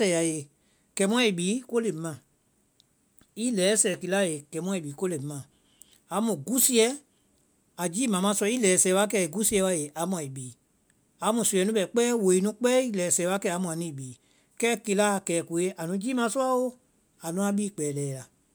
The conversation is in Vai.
sɛɛ a ye kɛmu ai bii koleŋ mã, i lɛɛ sɛɛ keláa ye kemu ai bii koleŋ mã. amu gúsuɛ a jiima ma sɔ, i lɛɛ sɛɛ wa kɛ gúsuɛ wáe ye amu ai bii. Amu suɛ nu bɛ kpɛ́ɛ, woi nu kpɛ́ɛ i lɛɛ sɛɛ wa kɛ amu anui bii. Kɛ keláa, kɛɛkuoe anu jiimasɔa oo anuã bii kpɛɛ lɛɛ la.